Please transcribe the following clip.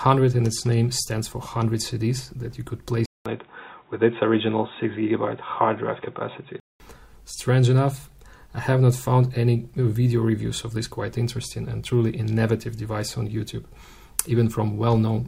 100 in its name stands for 100 CDs that you could place on it with its original 6GB hard drive capacity. Strange enough, I have not found any video reviews of this quite interesting and truly innovative device on YouTube, even from well-known